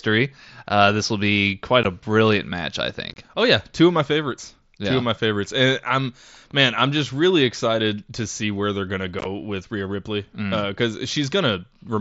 history. Uh, this will be quite a brilliant match, I think. Oh, yeah. Two of my favorites. Yeah. Two of my favorites. And I'm, man, I'm just really excited to see where they're going to go with Rhea Ripley because mm. uh, she's going to re-